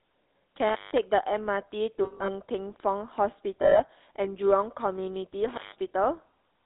can take the M R T to Ng Teng Fong Hospital and Jurong Community Hospital